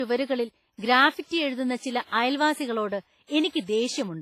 ചുവരുകളിൽ ഗ്രാഫിറ്റി എഴുതുന്ന ചില അയൽവാസികളോട് എനിക്ക് ദേഷ്യമുണ്ട്.